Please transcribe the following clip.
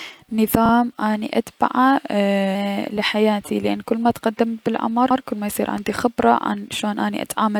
نظام اني اتبعه ايي- لحياتي لأن كلما اتقدم بالعمر كلمن يصير ليا خبرة اكثر عن شون اتعامل